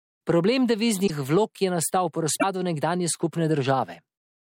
Problem deviznih vlog je nastal po razpadu nekdanje skupne države.